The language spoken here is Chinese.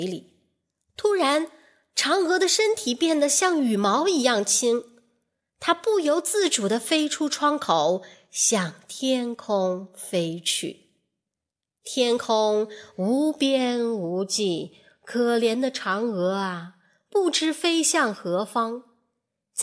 里。突然，嫦娥的身体变得像羽毛一样轻，她不由自主地飞出窗口，向天空飞去。天空无边无际，可怜的嫦娥啊，不知飞向何方。在